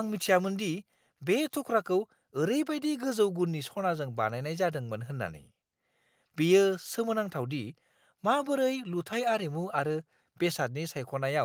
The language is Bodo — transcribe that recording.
मिथियामोन दि बे थुख्राखौ ओरैबायदि गोजौ गुननि सनाजों बानायनाय जादोंमोन होन्नानै। बेयो सोमोनांथाव दि माबोरै लुथाय-आरिमु आरो बेसादनि सायख'नायआव